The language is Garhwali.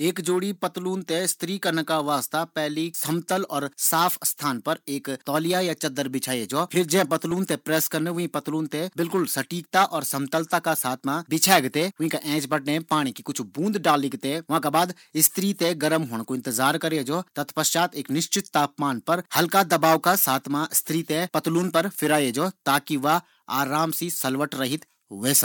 एक जोड़ी पतलून थें इस्त्री करना का वास्ता पैली समतल और साफ स्थान पर एक तौलिया या चादर बिछाए जौ फिर जै पतलून पर प्रेस करन वींथे बिल्कुल सटीकता और समतलता से बिछैक विका एंच बिटि पाणी की कुछ बूँद डालिक थें वांका बाद स्त्री थें एक निश्चित तापमान पर गर्म होंण का बाद हल्का दबाव का साथ स्त्री थें पतलून पर फैलाये जौ। ताकी वा आराम से सलबट रहित ह्वे